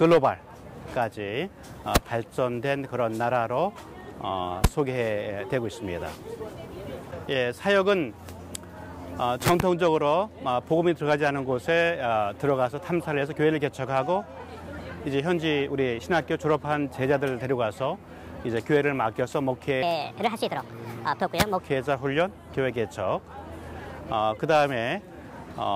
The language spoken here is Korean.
글로벌까지 어, 발전된 그런 나라로 소개되고 있습니다. 예, 사역은 정통적으로 복음이 들어가지 않은 곳에 들어가서 탐사를 해서 교회를 개척하고 이제 현지 우리 신학교 졸업한 제자들을 데려가서 이제 교회를 맡겨서 목회를 할 수 있도록 돕고요. 목회자 훈련, 교회 개척, 그 다음에